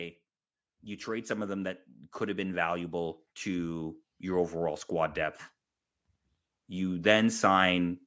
you trade some of them that could have been valuable to your overall squad depth. You then sign